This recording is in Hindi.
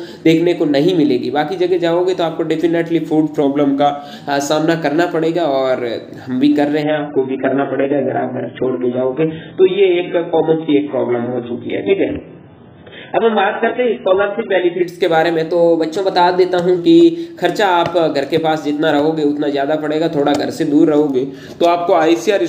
देखने को नहीं मिलेगी बाकी जगह जाओगे तो आपको डेफिनेटली फूड प्रॉब्लम का सामना करना पड़ेगा और हम भी कर रहे हैं आपको भी करना पड़ेगा अगर आप घर छोड़ के जाओगे तो ये एक कॉमन सी एक प्रॉब्लम हो चुकी है ठीक है अब हम बात करते हैं स्कॉलरशिप बेनिफिट्स के बारे में तो बच्चों बता देता हूँ कि खर्चा आप घर के पास जितना रहोगे उतना ज़्यादा पड़ेगा थोड़ा घर से दूर रहोगे तो आपको आई